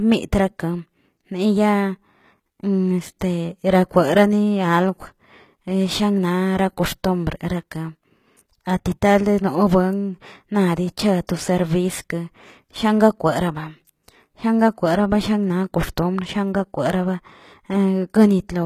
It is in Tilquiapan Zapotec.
mi tra'aka niya este erakwereni algwə, eshalna ra koxtumbr araka, atitale nobuen nadi chato serbiske, jiangakwereba jiangakwerebasha nak koshtumbr akwereba naꞌ, gonitlo